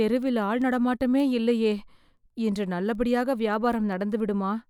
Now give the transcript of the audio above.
தெருவில் ஆள் நடமாட்டமே இல்லையே.. இன்று நல்லபடியாக வியாபாரம் நடந்துவிடுமா